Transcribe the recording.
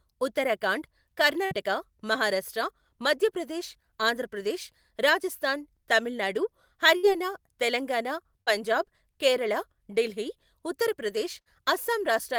ఉత్తరాఖండ్, కర్ణాటక, మహారాష్ట్ర, మధ్యప్రదేశ్, ఆంధ్రప్రదేశ్, రాజస్థాన్, తమిళనాడు, హర్యానా, తెలంగాణ, పంజాబ్, కేరళ, ఢిల్లీ, ఉత్తర ప్రదేశ్, అస్సాం రాష్ట్రాలకు